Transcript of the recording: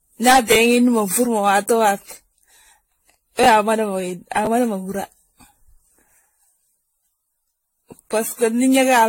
ndi ateengi hilli ma nfúr ma waato waati, we amada ma húra. Bbasgo ñég